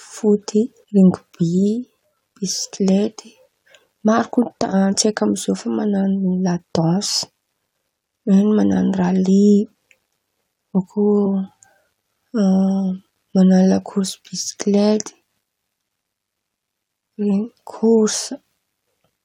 foty, riongoby, biskilety, maro ko tsaiky amin̈ao man̈ano la dansy, ren̈y man̈ano ralÿ eo ko man̈ano la korôsy biskilety, eo korôsy.